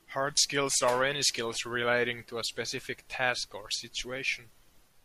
Hard skills are any skills relating to a specific task or situation.